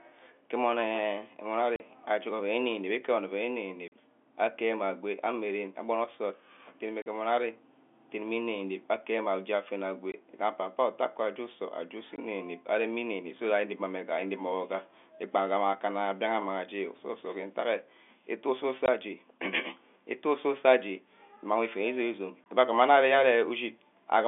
ke amon eh amon ari, ajege ouen wor inep, kubor ouen inep-nep akeh meh agoi ke ren abono nsort atene ke emon ari, atene meh inep-inep akemeh aje afene egwe igaha apa- pa your uteh je ajeusor, aje usor inep-inep areme inep-inep so that inep meh ga akana mbiak amang aje ususor ke ntage utu ususor aje, utu ususor aje imang wor ifene izome-izome bah kubane uru yereh ushid agama